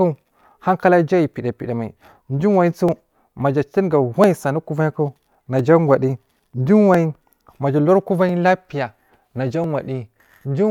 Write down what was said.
hankalaja ayi pida pida mai jiwayi su maja citiri ga hoyi su anu kovanyiko naja a wadiyi jiwowayi maja aluri kovan lapiya naja a waddiyi